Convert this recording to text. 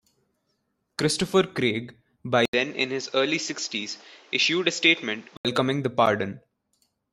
Christopher Craig, by then in his early sixties, issued a statement welcoming the pardon.